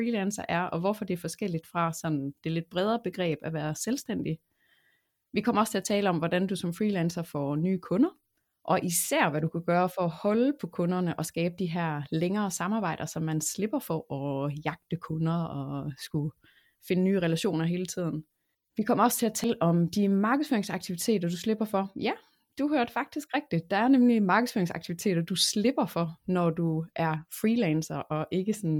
freelancer er, og hvorfor det er forskelligt fra sådan det lidt bredere begreb at være selvstændig. Vi kommer også til at tale om, hvordan du som freelancer får nye kunder, og især hvad du kan gøre for at holde på kunderne og skabe de her længere samarbejder, så man slipper for at jagte kunder og skulle finde nye relationer hele tiden. Vi kommer også til at tale om de markedsføringsaktiviteter, du slipper for. Ja, du hørte faktisk rigtigt. Der er nemlig markedsføringsaktiviteter, du slipper for, når du er freelancer og ikke sådan